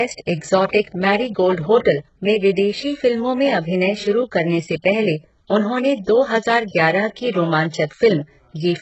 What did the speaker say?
best Exotic Marigold Hotel' में विदेशी फिल्मों में अभिनय शुरू करने से पहले उन्होंने दो हजार ग्यारह की रोमांचक फिल्म, 'ये